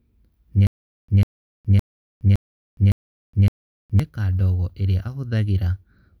nagũthondeka ndogo ĩrĩa ahũthagĩra